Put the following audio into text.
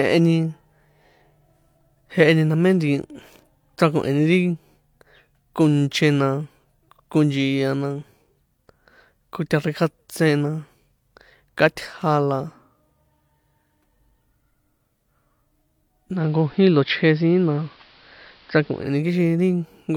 jeheni, jeheni name nti chrako̱heni ri konche na, konchia na, kotarꞌin kjátse na, katja la, na nkojín lo̱chje siín na, chrako̱heni kixin ri